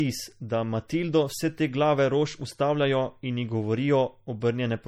vtis, da Matildo vse te glave rož ustavljajo in ji govorijo, obrnjene